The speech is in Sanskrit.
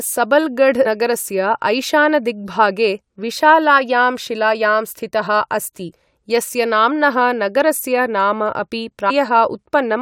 सबल्गढ् नगरस्य ऐशानदिग्भागे विशालायां शिलायां स्थितः अस्ति, यस्य नाम्नः नगरस्य नाम अपि प्रायः उत्पन्नम्